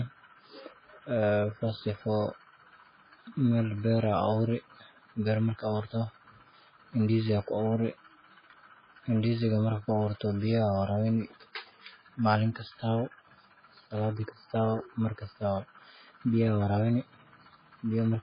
Beer ayaa la abuurayaa ndizi, kuna abuur biyo waraabin maalin kasta. Ndizi-ga